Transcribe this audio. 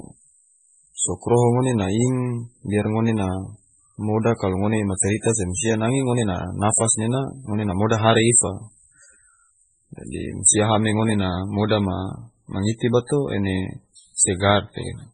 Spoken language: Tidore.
so kroho ngone na ing, biar ngone na moda kalo ngone macarita se mansia nange ngone na nafas nena ngone na moda hare ifa, dadi mansia hame ngone na moda ma mangiti bato ene segar tegena